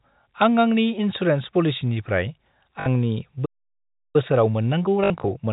आं आंनि इनसुरेन्स पलिसिनिफ्राय आंनि बोसोराव मोननांगौ रांखौ